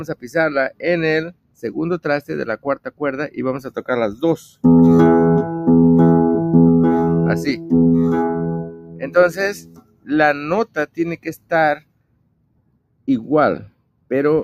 a pisarla en el segundo traste de la cuarta cuerda y vamos a tocar las dos. Así. Entonces, la nota tiene que estar igual, pero